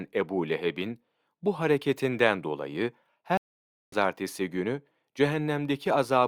Ebu Leheb'in bu hareketinden dolayı her pazartesi günü cehennemdeki azabının